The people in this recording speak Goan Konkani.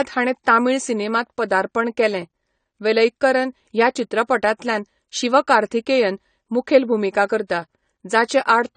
हाणें तमिळ सिनेमांत पदार्पण केलें, वेलैक्करन ह्या चित्रपटांतल्यान शिवकार्थिकेयन मुखेल भुमिका करता, जाचे आड